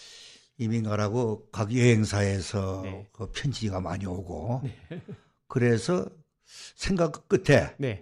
이민가라고 각 여행사에서 네. 그 편지가 많이 오고 네. 그래서 생각 끝에 네.